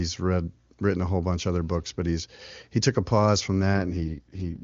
he's read written a whole bunch of other books, but he's he took a pause from that and he he